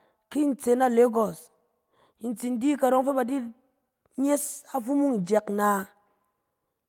ki in tseet na lagos, in tsin di karɔ fɛ ba di nyes afumung ijɛk na,